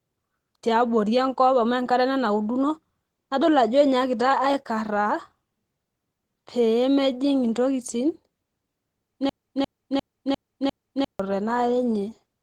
tiabori enkop, amu enkare ena nauduno, nadol ajo enyaakita aikaraa, pee emjing ntokitin. neeku or ena are enye